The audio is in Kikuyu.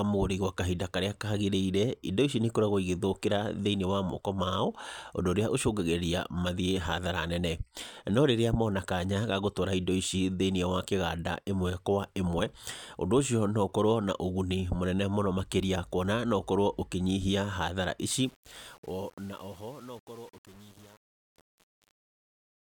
mugũri kahĩnda karia kagiraire, indo ici ni ikoragwo igithukira thiini wa moko maoundũ ũrĩa ushũgagirĩria mathia hathara nene no riria mona kanyaga gũtũara indo icĩ thĩni wa kiganda imwe kwa imwe ũndũ ũcio no ukorwo na kigũni kĩnene mũno makiria kuona no ũkorwo ũkinyĩhia hathara ici na oho no ũkorwo ũkinyihia mbeca iria kana mahũthiro